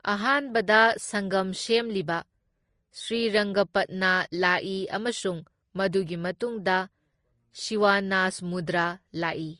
ꯑꯍꯥꯟꯕꯗ ꯁꯪꯒꯝ ꯁꯦꯝꯂꯤꯕ, ꯁ꯭ꯔꯤꯔꯪꯒꯄꯠꯅꯥ ꯂꯥꯛꯏ ꯑꯃꯁꯨꯡ ꯃꯗꯨꯒꯤ ꯃꯇꯨꯡꯗ ꯁꯤꯋꯥꯅꯥꯁꯃꯨꯗ꯭ꯔ ꯂꯥꯛꯏ꯫